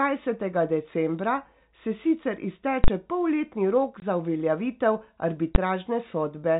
Devetindvajsetega decembra se sicer izteče polletni rok za uveljavitev arbitražne sodbe.